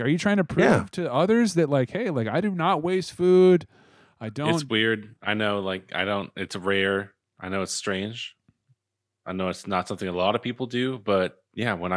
are you trying to prove yeah. to others that like hey, like I do not waste food. I don't. It's weird. I know. Like I don't. It's rare. I know it's strange. I know it's not something a lot of people do, but yeah, when